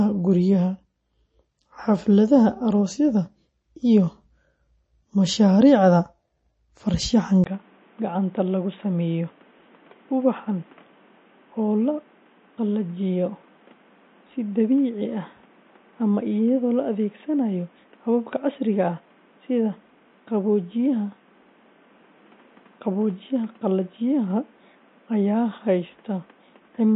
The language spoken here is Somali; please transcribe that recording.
guryaha, xafladaha aroosyada, iyo mashaariicda farshaxanka gacanta lagu sameeyo; ubaxan oo la qalajiyo si dabiici ah ama iyadoo la adeegsanayo hababka casriga ah sida qaboojiyaha qalajiyaha, ayaa haysta cimri